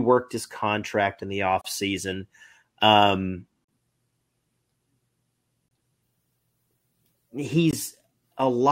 reworked his contract in the offseason. Um, he's a lot